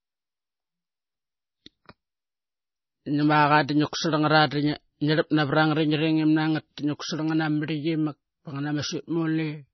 ngia mak di ngia kutsarl nganama mirlit i mak bangana ma sweet muli